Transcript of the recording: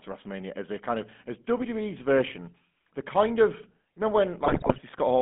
to WrestleMania as a kind of as WWE's version, the kind of remember when like obviously Scott Hall